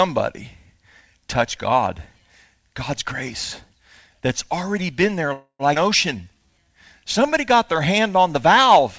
somebody touch God. God's grace that's already been there like ocean. Somebody got their hand on the valve.